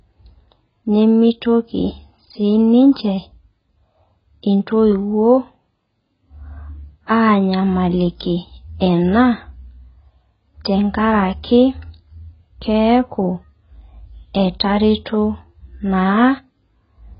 nemeitoki sii ninche intoiwuo aanyamaliki ena tenkaraki keaku etareto naa